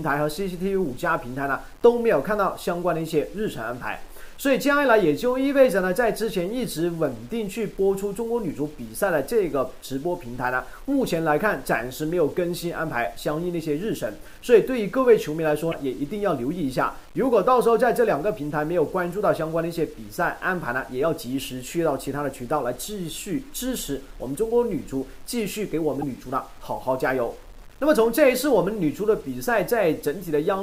台和 CCTV 五加平台呢都没有看到相关的一些日程安排，所以这样一来也就意味着呢，在之前一直稳定去播出中国女足比赛的这个直播平台呢，目前来看暂时没有更新安排相应的一些日程，所以对于各位球迷来说呢，也一定要留意一下。如果到时候在这两个平台没有关注到相关的一些比赛安排呢，也要及时去到其他的渠道来继续支持我们中国女足，继续给我们女足呢好好加油。那么从这一次我们女足的比赛在整体的央